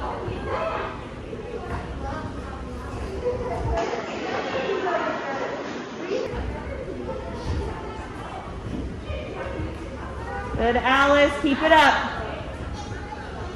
Good, Alice. Keep it up.